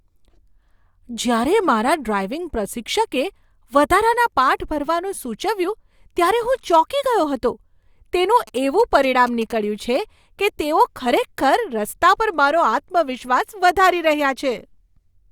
જ્યારે મારા ડ્રાઈવિંગ પ્રશિક્ષકે વધારાના પાઠ ભરવાનું સૂચવ્યું ત્યારે હું ચોંકી ગયો હતો. તેનું એવું પરિણામ નીકળ્યું છે કે તેઓ ખરેખર રસ્તા પર મારો આત્મવિશ્વાસ વધારી રહ્યા છે.